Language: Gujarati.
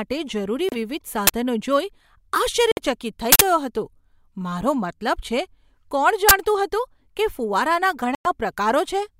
માટે જરૂરી વિવિધ સાધનો જોઈ આશ્ચર્યચકિત થઈ ગયો હતો. મારો મતલબ છે, કોણ જાણતું હતું કે ફૂવારાના ઘણા પ્રકારો છે?